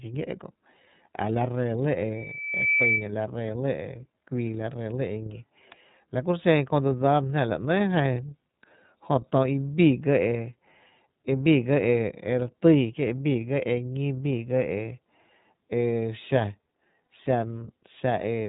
xiñó’ kö’ a la ree e tyn i a al ree lɇ e kuii, a la ree lɇ e ñi, la kuro’ xen köö e dse dsáá ná jná, La nɇɇ’ jan jö tö i bii ga e i bii ga e re tyy kie’ e biiga e ñi´, e bii ga e xa